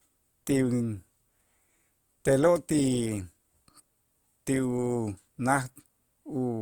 ti te'lo' ti ti unaj u